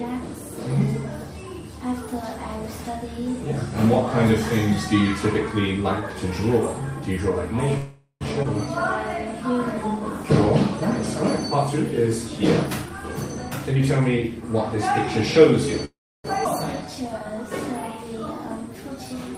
mm-hmm. after i study. Yeah. And what kind of things do you typically like to draw? Do you draw like nature? Or... Draw. Nice. All right. Part two is here. Can you tell me what this picture shows you? This picture